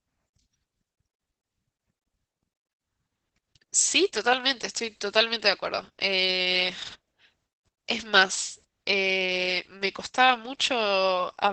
Sí, totalmente, estoy totalmente de acuerdo. Eh, es más, eh, me costaba mucho